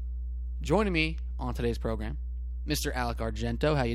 Joining me on today's program, Mr. Alec Argento. How you